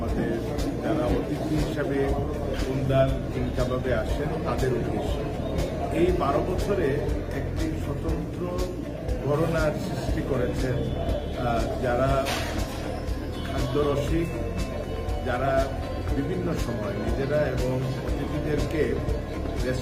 আমাদের যারা অতিথি হিসাবে মুন্ডাল কিং কাবাবে আসেন তাদের উদ্দেশ্য এই বারো বছরে একটি স্বতন্ত্র ঘটনার সৃষ্টি করেছেন যারা খাদ্যরসিক যারা বিভিন্ন সময় নিজেরা এবং অতিথিদেরকে